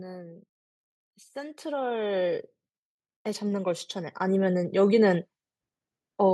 오면은 센트럴에 잡는 걸 추천해. 아니면은 여기는, 어,